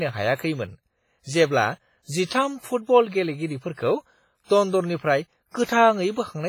हायाखैमोन जेब्ला 13 फुटबल गेलेगिरिफोरखौ दन्दरनिफ्राय गोथाङै बोखांनाय